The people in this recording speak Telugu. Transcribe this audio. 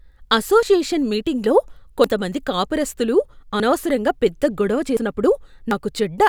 అసోసియేషన్ మీటింగులో కొంతమంది కాపురస్తులు అనవసరంగా పెద్ద గొడవ చేసినప్పుడు నాకు చెడ్డ